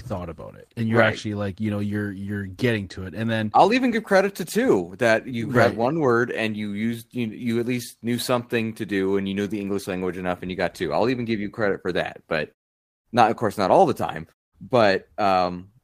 thought about it and you're right. actually like you know you're you're getting to it and then i'll even give credit to two that you right. read one word and you used you, you at least knew something to do and you knew the english language enough and you got two i'll even give you credit for that but not of course not all the time but um